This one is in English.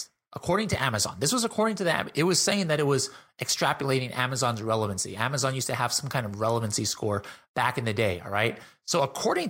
according to Amazon. This was according to that. It was saying that it was extrapolating Amazon's relevancy. Amazon used to have some kind of relevancy score back in the day. All right. So, according